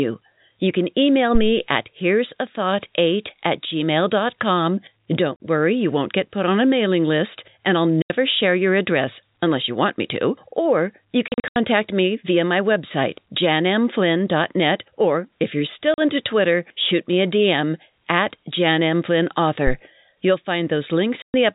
you. You can email me at here's a thought 8 at gmail.com. Don't worry, you won't get put on a mailing list, and I'll never share your address unless you want me to. Or you can contact me via my website, janmflynn.net, or if you're still into Twitter, shoot me a DM at Jan M. Flynn Author. You'll find those links the